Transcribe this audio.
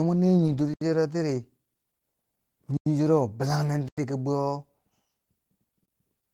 mo ne nii dur cero tiri, nil churo blang nenti ki bwe wo